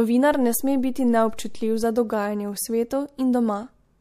Novinar ne sme biti neobčutljiv za dogajanje v svetu in doma.